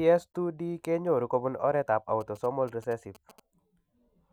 IID kenyoru kobun oret ab autosomal recessive